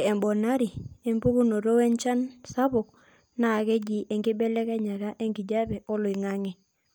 embonari empukunoto weenchan sapuk naa keji enkibelekenyata enkijape oloingangi